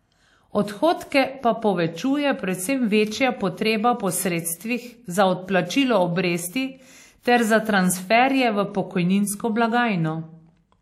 Odhodke pa povečuje predvsem večja potreba po sredstvih za odplačilo obresti ter za transferje v pokojninsko blagajno.